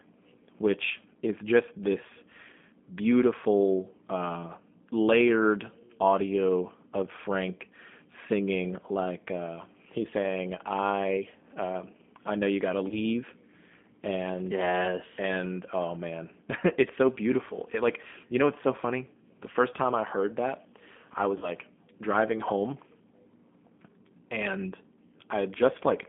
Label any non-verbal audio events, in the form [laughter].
which is just this beautiful uh, layered audio of Frank singing like uh, he's saying, "I uh, I know you got to leave." And yes, and oh man, [laughs] it's so beautiful. It like you know it's so funny. The first time I heard that, I was like driving home, and I had just like